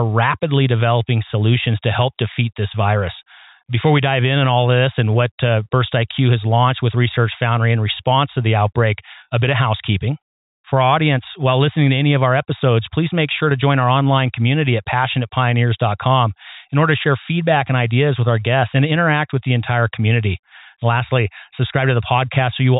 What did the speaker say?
are rapidly developing solutions to help defeat this virus. Before we dive in on all this and what uh, Burst IQ has launched with Research Foundry in response to the outbreak, a bit of housekeeping. For our audience, while listening to any of our episodes, please make sure to join our online community at passionatepioneers.com in order to share feedback and ideas with our guests and interact with the entire community. And lastly, subscribe to the podcast so you will